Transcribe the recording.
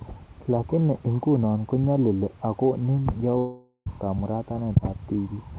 Lakini inguno kong'alali agono yautik kamauratanet ab tibiik